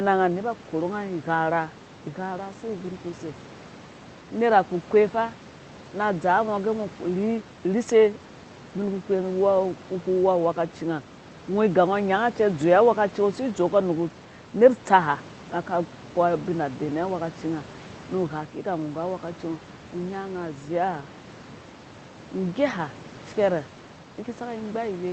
nga neba korhu nga igha rhaa igha rhaa asi wu ubin ku zei nerha kpurkpee fa na dzaa ngɔ agɛ ngɔ rise ubin kpurkpii ku wu kpu angwhɛkacinga ngɔ gango nya nga cɛ dzowe ngwhekacingo si dzowe kɔ nuku nerh tsaha nga ka doi abinha dena ngwhɛkacingo ngo gha ki yiku ngɔ nggu ngwhenkaci ngo ngo nya nga azeiya nggeha cɛrɛ miki saki ighabaiwei